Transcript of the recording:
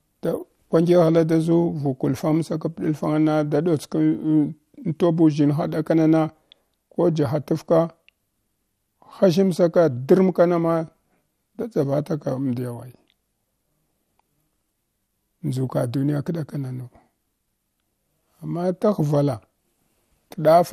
toh kwanqeghla da zu vukalfanginsadka puɗulʒanga na da dotskan en entobuʒsinha ɗakanana ko jahatafaka hashinsaka dirmkanama da dʒavataka mdiya wa ai. Nʒuka duniya kdaka nanaw, amma taghvala tan ɗafa